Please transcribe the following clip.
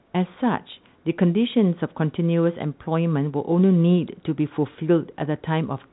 as such the conditions of continuous employment will only need to be fulfilled at the time of